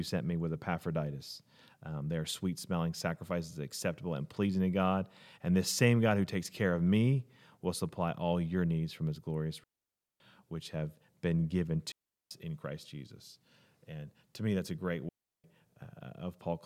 sent me with Epaphroditus. Um, they are sweet smelling sacrifices acceptable and pleasing to God. And this same God who takes care of me will supply all your needs from his glorious which have been given to in Christ Jesus. And to me, that's a great uh, of Paul